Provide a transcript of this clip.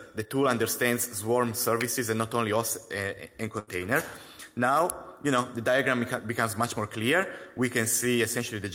the tool understands swarm services and not only us and container. Now, you know, the diagram becomes much more clear. We can see essentially the